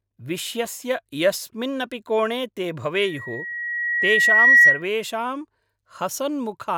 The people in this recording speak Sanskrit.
विश्यस्य यस्मिन्नपि कोणे ते भवेयुः तेषां सर्वेषां हसन्मुखानि